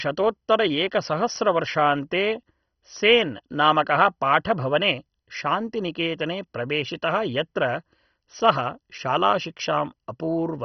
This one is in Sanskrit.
एकचत्वारिंशदधिकनवशतोत्तरएकसहस्रवर्षान्ते सेन् नामकः पाठभवने शान्तिनिकेतने प्रवेशितः यत्र सः शालाशिक्षाम् अपूर्वत्